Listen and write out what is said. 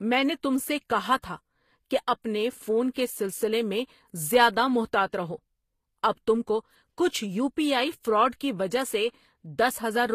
میں نے تم سے کہا تھا کہ اپنے فون کے سلسلے میں زیادہ محتاط رہو۔ اب تم کو کچھ یو پی آئی فراڈ کی وجہ سے دس ہزار